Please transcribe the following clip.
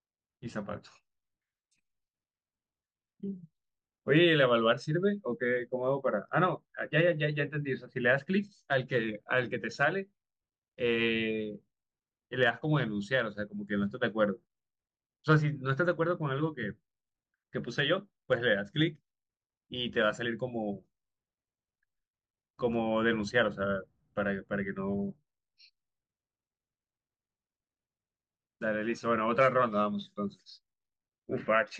Y zapato. Oye, ¿y ¿el evaluar sirve? ¿O qué? ¿Cómo hago para...? Ah, no. ah, Ya, ya, ya, ya entendí. O sea, si le das clic al que, al que te sale, eh, y le das como denunciar. O sea, como que no estás de acuerdo. O sea, si no estás de acuerdo con algo que, que puse yo, pues le das clic y te va a salir como... como denunciar, o sea, para, para que no... Dale, listo. Bueno, otra ronda, vamos entonces. Uf, H.